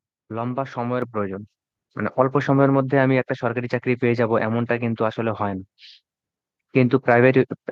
লম্বা সময়ের প্রয়োজন মানে অল্প সময়ের মধ্যে আমি একটা সরকারি চাকরি পেয়ে যাব এমনটা কিন্তু আসলে হয় না কিন্তু প্রাইভেট